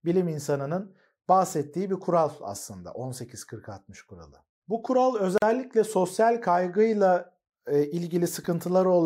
bilim insanının bahsettiği bir kural aslında 18-40-60 kuralı. Bu kural özellikle sosyal kaygıyla e, ilgili sıkıntıları